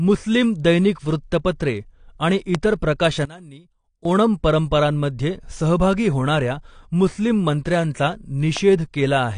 मुस्लिम दैनिक वृत्तपत्रे आणि इतर प्रकाशनांनी ओणम परंपरांमध्ये सहभागी होणाऱ्या मुस्लिम मंत्र्यांचा निषेध केला